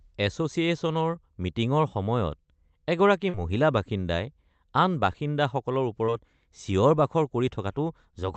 এছ'চিয়েশ্যনৰ মিটিঙৰ সময়ত এগৰাকী মহিলা বাসিন্দাই আন বাসিন্দাসকলৰ ওপৰত চিঞৰ-বাখৰ কৰি থকাটো